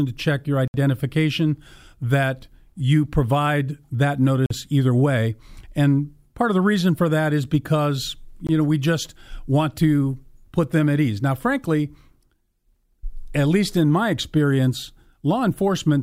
to check your identification, that you provide that notice either way. And part of the reason for that is because, you know, we just want to put them at ease. Now, frankly, at least in my experience, law enforcement